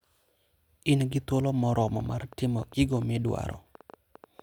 In gi thuolo moromo mar timo gigo midwaro.